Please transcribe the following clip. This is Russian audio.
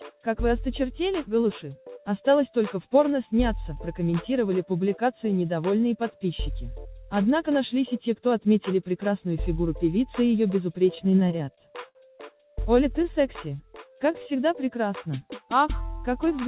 Как вы осточертели, голыши? Осталось только в порно сняться, прокомментировали публикации недовольные подписчики. Однако нашлись и те, кто отметили прекрасную фигуру певицы и ее безупречный наряд. Оля, ты секси. Как всегда прекрасно. Ах, какой